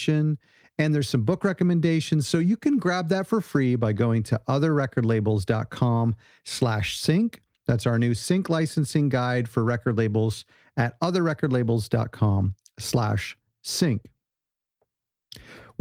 And there's some book recommendations. So you can grab that for free by going to otherrecordlabels.com slash sync. That's our new sync licensing guide for record labels at otherrecordlabels.com slash sync.